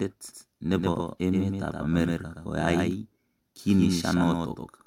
nebo emet ab Amerika koay kiniishanotok